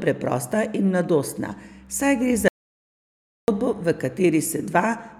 preprosta in mladostna, saj gre za zgodbo, v kateri se dva